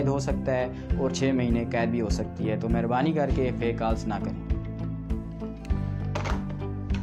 आयद हो सकता है और छः महीने कैद भी हो सकती है तो मेहरबानी करके फेक कॉल्स ना करें